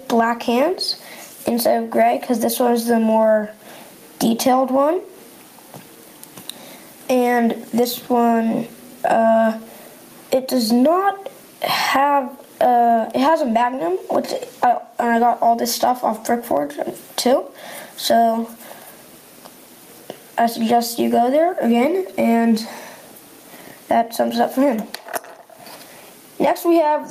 black hands instead of gray, because this one is the more detailed one. And this one, uh, it does not have, uh, it has a magnum, which, I, and I got all this stuff off Brickforge too. So, I suggest you go there again and that sums it up for him. Next, we have